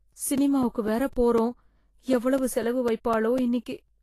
சினிமாவுக்கு வேற போறோம் எவ்வளவு செலவு வைப்பாளோ இன்னிக்கி